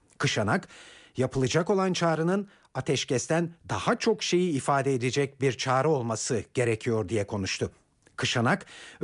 Kışanak, yapılacak olan çağrının ateşkesten daha çok şeyi ifade edecek bir çağrı olması gerekiyor diye konuştu. Kışanak,